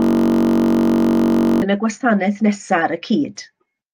yn y gwasanaeth nesaf ar y cyd